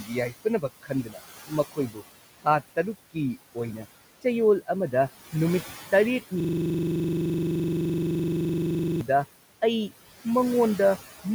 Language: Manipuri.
ꯌꯥꯏꯐꯅꯕ ꯈꯟꯗꯅ ꯃꯈꯣꯏꯕꯨ ꯊꯥ ꯶ꯀꯤ ꯑꯣꯏꯅ ꯆꯌꯣꯜ ꯑꯃꯗ ꯅꯨꯃꯤꯠ ꯷ ꯅꯤ ꯃꯇꯝꯗ ꯑꯩ ꯃꯉꯣꯟꯗ